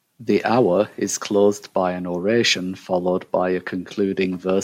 The hour is closed by an oration followed by a concluding